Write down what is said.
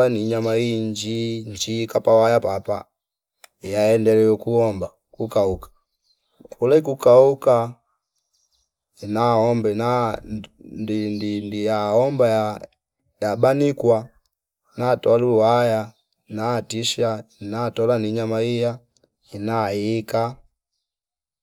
ni nyama iinji njii kapa waya papa yaendele kuomba kukauka kukolei kukauka naombe na ndi- ndi- ndi- ndiaomba ya- yabanikwa natolu waya natisha natola ni nyama iya ina ika